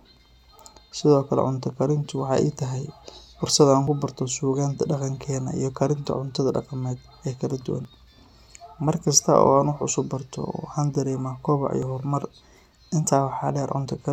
Sidoo kale, cunto karintu waxay ii tahay fursad aan ku barto suugaanta dhaqankeena iyo karinta cuntada dhaqameed ee kala duwan. Mar kasta oo aan wax cusub barto, waxaan dareemaa koboc iyo horumar. Intaa waxaa dheer, cunto